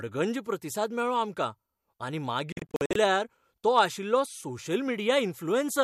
गडगंज प्रतिसाद मेळ्ळो आमकां आनी मागीर पळयल्यार तो आशिल्लो सोशल मिडिया इन्फ्लुऍन्सर!